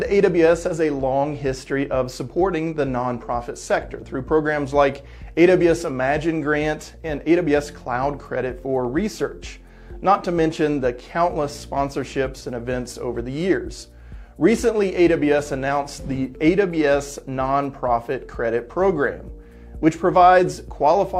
AWS has a long history of supporting the nonprofit sector through programs like AWS Imagine Grant and AWS Cloud Credit for Research not to mention the countless sponsorships and events over the years. Recently, AWS announced the AWS Nonprofit Credit Program, which provides qualified